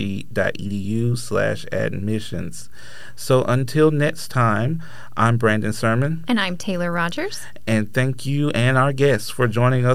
slash admissions. So until next time, I'm Brandon Sermon. And I'm Taylor Rogers. And thank you and our guests for joining